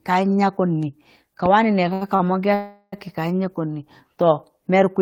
ka yam yakọn nị ka waanị, nẹgka mọk yak kị kayan yak nị. to mẹrụkụ